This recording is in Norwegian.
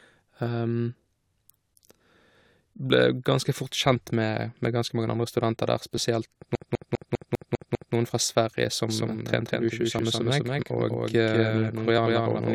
Ble ganske fort kjent med med ganske mange andre studenter der, spesielt noen fra Sverige som trente wushu, samme som jeg, m og noen koreanere og noen japanere som jeg studerte